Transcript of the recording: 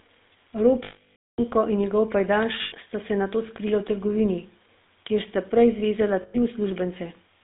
Ropar Blaženko in njegov pajdaš sta se nato skrila v trgovini, kjer sta prej zvezala tri uslužbence.